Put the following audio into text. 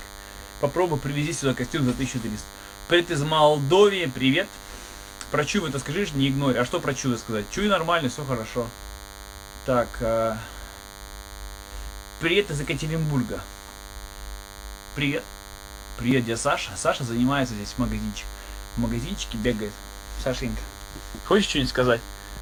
Попробуй привези сюда костюм за 1300. Привет из Молдовии, привет. Про чувы это скажи, не игнорь. А что про чувы сказать? Чуй нормально, все хорошо. Так, э, Привет из Екатеринбурга. Привет. Привет, я Саша. Саша занимается здесь магазинчик. В магазинчике бегает. Сашенька, хочешь что-нибудь сказать?